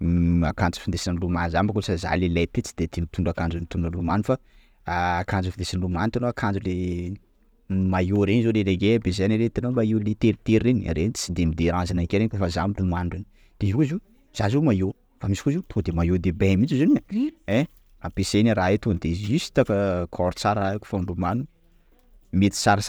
akanjo findesina milomano zany bôka zay lehilahy ty tsy de tia mitondra akanjo mitondra milomano fa akanjo findesy milomano itanao akanjo le maillot reny zao nenakay ampiasainay, itanao maillot le teritery reny? _x000D_ Reny tsy de mi-derange anakay reny kôfa za milomano reny, de izy koa izy io zany zao maillot! _x000D_ Fa misy koa izy io tonga de maillot de bain mintsy io e ein! _x000D_ Ampiasainay rah io tonga de juste fa- corp tsara raha io kôfa milomano mety tsara